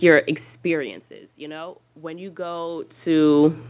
your experiences? You know, when you go to